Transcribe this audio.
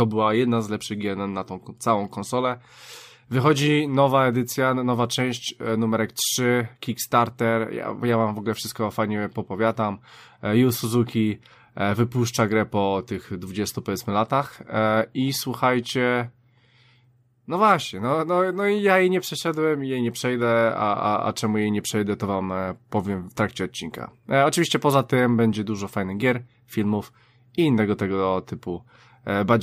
była jedna z lepszych gier na tą całą konsolę. Wychodzi nowa edycja, nowa część, e, numerek 3, Kickstarter. Ja, ja w ogóle wszystko fajnie popowiadam. E, Yu Suzuki e, wypuszcza grę po tych 20 powiedzmy latach i słuchajcie, no właśnie, no, no, no i ja jej nie przeszedłem, jej nie przejdę, a, a, a czemu jej nie przejdę, to wam powiem w trakcie odcinka. E, oczywiście poza tym będzie dużo fajnych gier, filmów i innego tego typu e,